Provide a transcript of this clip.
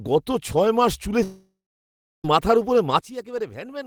গত ছয় মাস চুলে মাথার ওপর মাছি একেবেরে ভ্যানভ্যান করছে।